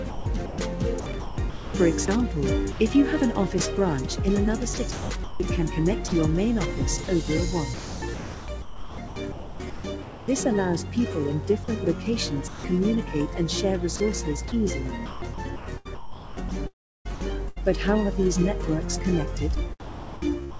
For example, if you have an office branch in another city, it can connect to your main office over a WAN. This allows people in different locations communicate and share resources easily. But how are these networks connected?